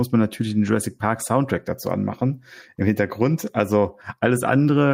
muss man natürlich den Jurassic Park Soundtrack dazu anmachen im Hintergrund. Also alles andere,